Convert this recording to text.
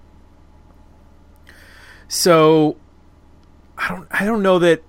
So I don't I don't know that